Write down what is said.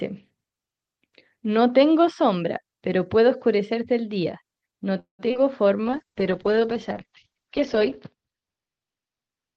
No tengo sombra, pero puedo oscurecerte el día. No tengo forma, pero puedo pesarte. ¿Qué soy?